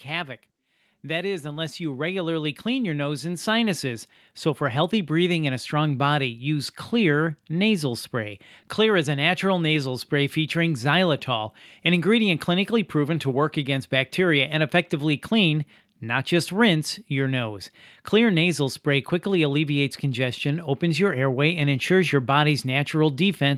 havoc. That is, unless you regularly clean your nose and sinuses. So, for healthy breathing and a strong body, use Xlear Nasal Spray. Xlear is a natural nasal spray featuring xylitol, an ingredient clinically proven to work against bacteria and effectively clean not just rinse your nose. Xlear nasal spray quickly alleviates congestion, opens your airway, and ensures your body's natural defenses